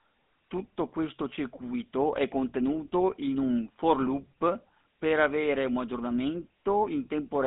Tutto questo circuito è contenuto in un For Loop per avere un aggiornamento in tempo